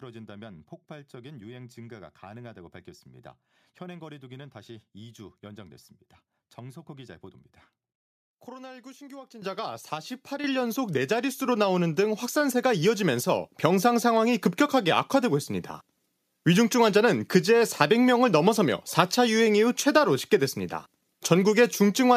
풀어진다면 폭발적인 유행 증가가 가능하다고 밝혔습니다. 현행 거리두기는 다시 2주 연장됐습니다. 정석호 기자의 보도입니다. 코로나19 신규 확진자가 48일 연속 4 자릿수로 나오는 등 확산세가 이어지면서 병상 상황이 급격하게 악화되고 있습니다. 위중증 환자는 그제 400명을 넘어서며 4차 유행 이후 최다로 집계됐습니다. 전국의 중증